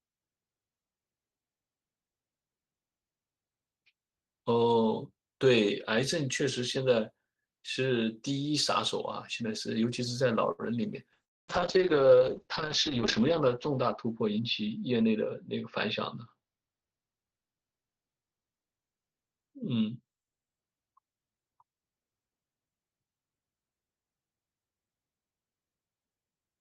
哦，对，癌症确实现在是第一杀手啊，现在是尤其是在老人里面。它这个它是有什么样的重大突破引起业内的那个反响呢？嗯